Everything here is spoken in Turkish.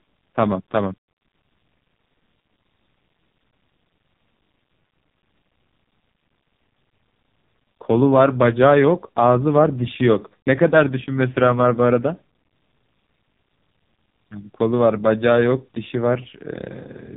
Tamam, tamam. Kolu var, bacağı yok, ağzı var, dişi yok. Ne kadar düşünme süren var bu arada? Tamam, Kolu var, bacağı yok, dişi var, eee,